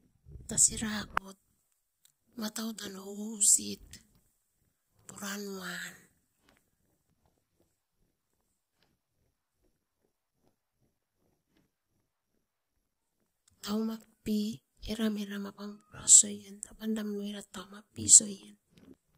tasi rakut, matau tan ou ou sit, pura nuan. Tau mapi eram puras oie apan pura pura poie neko aine,